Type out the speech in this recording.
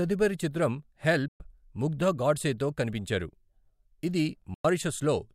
తదుపరి చిత్రం 'హెల్ప్' ముగ్దా గోడ్సే తో కనిపించారు, ఇది మారిషస్లో